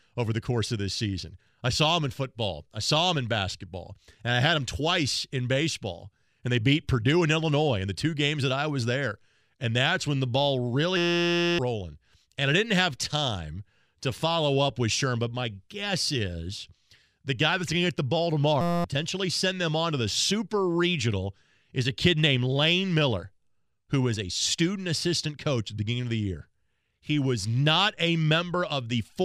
over the course of this season. I saw him in football, I saw him in basketball, and I had him twice in baseball. And they beat Purdue and Illinois in the two games that I was there. And that's when the ball really rolling. And I didn't have time to follow up with Sherm, but my guess is the guy that's going to get the ball tomorrow potentially send them on to the super regional is a kid named Lane Miller, who was a student assistant coach at the beginning of the year. He was not a member of the